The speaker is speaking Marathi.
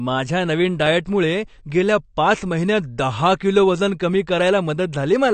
माझ्या नवीन डाएटमुळे गेल्या पाच महिन्यांत दहा किलो वजन कमी करायला मदत झाली